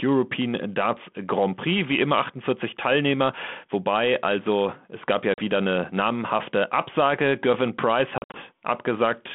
European Darts Grand Prix. Wie immer 48 Teilnehmer, wobei also es gab ja wieder eine namhafte Absage. Gervin Price hat abgesagt